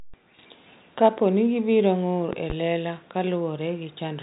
kapo ni gibiro ng'ur e lela kaluwore gi